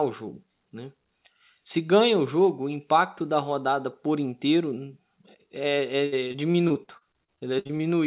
o jogo. Né? Se ganha o jogo, o impacto da rodada por inteiro é, é diminuto. Ele é diminuído